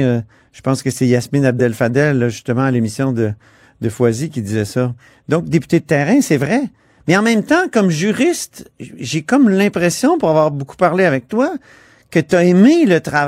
euh, je pense que c'est Yasmine Abdel Fadel, justement, à l'émission de, de Foisy qui disait ça. Donc, députée de terrain, c'est vrai. Mais en même temps, comme juriste, j'ai comme l'impression, pour avoir beaucoup parlé avec toi, que tu as aimé le